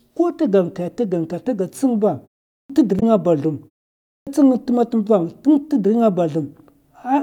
ko man tagang ke ata gang ke ba, te nga a bozlozlum ta tsing tema tema ba nga te riy nga a bozlozlum